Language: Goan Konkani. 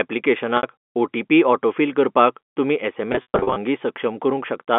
ऍप्लिकेशनाक ओटीपी ऑटोफिल करपाक तुमी एसएमएस परवानगी सक्षम करूंक शकता?